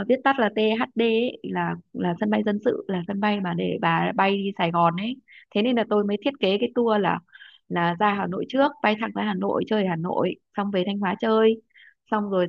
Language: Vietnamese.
viết tắt là THD ấy, là là sân bay dân sự là sân bay mà để bà bay đi Sài Gòn ấy thế nên là tôi mới thiết kế cái tour là là ra Hà Nội trước bay thẳng ra Hà Nội chơi Hà Nội xong về Thanh Hóa chơi xong rồi